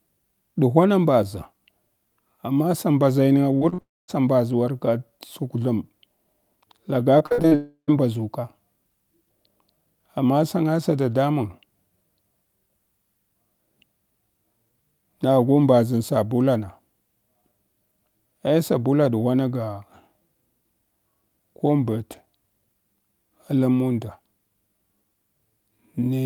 dughwama mhaʒa amma sa mhaʒainga wurka mbaʒ warka tsukwtham lagaka dan mbaʒuka amma sangasa dadamang magu mbaʒan sabulana eh saɓuda ɗughwana ga ko mbet alan munda